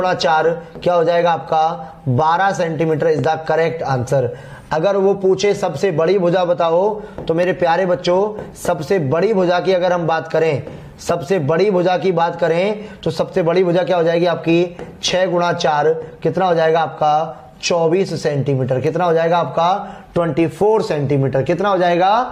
गुणा चार क्या हो जाएगा आपका बारह centimetre is the correct answer अगर वो पूछे सबसे बड़ी भुजा बताओ तो मेरे प्यारे बच्चों सबसे बड़ी भुजा की अगर हम बात करें सबसे बड़ी भुजा की बात करें तो सबसे बड़ी भुजा क्या हो जाएगी आपकी छह गुणा चार कितना हो जाएगा आपका 24 सेंटीमीटर कितना हो जाएगा आपका 24 सेंटीमीटर कितना हो जाएगा